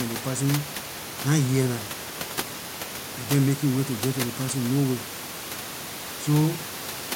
and ley person nah here nah a been making way to get to ley person no way so